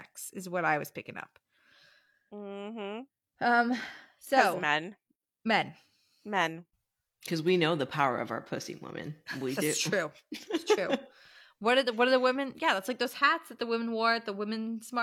sex, is what I was picking up. Mm-hmm. Um, so men, men, men, because we know the power of our pussy women. We do. True. It's true. what are the What are the women? Yeah, that's like those hats that the women wore at the women's